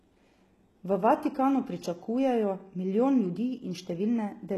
V Vatikanu pričakujejo milijon ljudi in številne